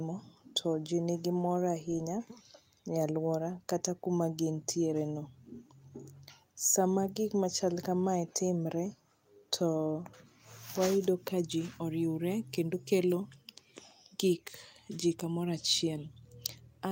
to ji ni gi mor ahinya e alwora kata kuma gintiere no. Sama gik machal kamae timre, to wayudo ka ji oriure kendo kelo gik ji kamoro achiel.